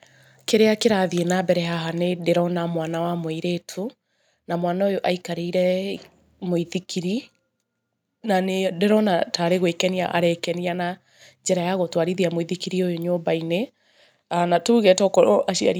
Kĩrĩa kĩrathiĩ na mbere haha nĩ ndĩrona mwana wa mũirĩtu, na mwana ũyũ aikarĩire mũithikiri, na nĩ ndĩrona taarĩ gũĩkenia arekenia na njĩra ya gũtwarithia muithikiri ũyũ nyũmba-inĩ, na tuge tokorwo aciari